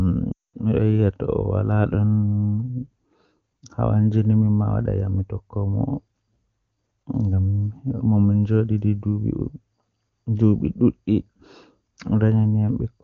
hay